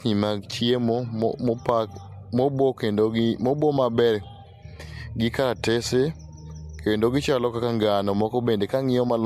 mag chiemo ma opa, ma obo kendo, ma obo maber gi karatese kendo gichalo kaka ngano moko be kang'iyo malongo